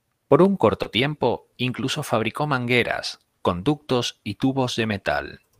Por un corto tiempo, incluso fabricó mangueras, conductos y tubos de metal.